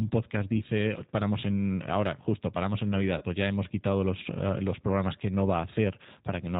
un podcast dice, paramos en, ahora justo, paramos en Navidad, pues ya hemos quitado los, eh, programas que no va a hacer para que no